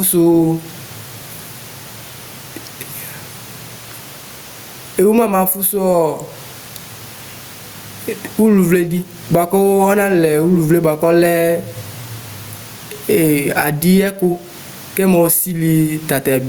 afɔsɔ ɔ ɔlʋvlɛ dɩ bʋakɔ ɔlɛ ɔlʋvlɛ bʋakɔlɛ sɛ aɖɩ yɛkʋ kɛmosɩlɩ fɑtɛbɛ